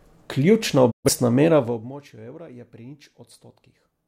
Ključna obrestna mera v območju evra je pri nič odstotkih.